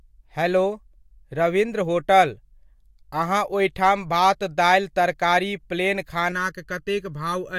hello, Ravindra hotel, अहाँ ओहिठाम भात दालि तरकारी प्लेन खानाक कतेक भाओ